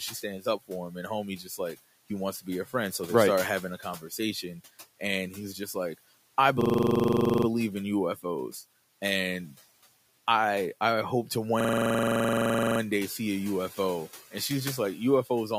she stands up for him and homie just like he wants to be your friend so they right. start having a conversation and he's just like i believe in ufos and i i hope to one day see a ufo and she's just like ufos